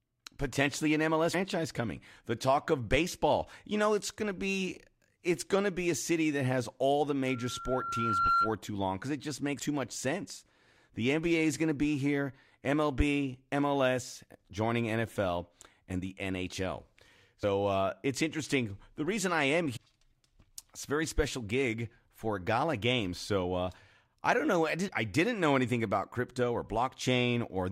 potentially an MLS franchise coming. The talk of baseball. You know, it's going to be it's going to be a city that has all the major sport teams before too long because it just makes too much sense. The NBA is going to be here, MLB, MLS, joining NFL, and the NHL. So uh, it's interesting. The reason I am it's a very special gig for Gala Games. So uh, I don't know. I, did, I didn't know anything about crypto or blockchain or